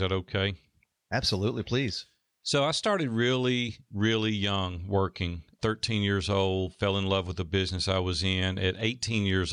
that okay? Absolutely, please. So I started really, really young working. 13 years old, fell in love with the business I was in. At 18 years